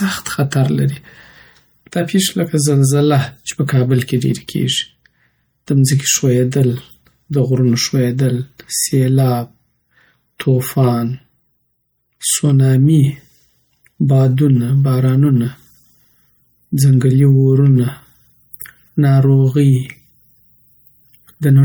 سخت خطر لری. دا پیښی لکه زلزله چی په کابل کی ډیر کیږی د مځکی ښویدل دغرونو ښویدل سیلاب طوفان سونامی بادونه بارانونه ځنګلی ورونه ناروغی د